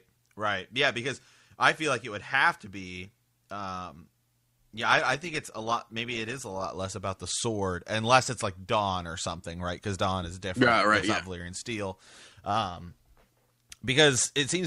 right, yeah. Because I feel like it would have to be. Um, yeah, I, I, think it's a lot. Maybe it is a lot less about the sword, unless it's like Dawn or something, right? Because Dawn is different. Yeah, right. It's yeah. not Valyrian steel. Um, because it seems